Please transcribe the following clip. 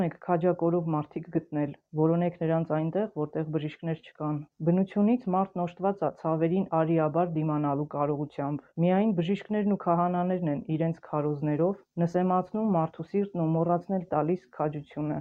եք քաջակորով մարդիկ գտնել, որոնեք նրանց այնտեղ, որտեղ բժիշկներ չկան։ Բնությունից մարդն օժտված է ցավերին արիաբար դիմանալու կարողությամբ։ Միայն բժիշկներն ու քահանաներն են իրենց քարոզներով նսեմացնում մարդու սիրտն ու մոռացնել տալիս քաջությունը։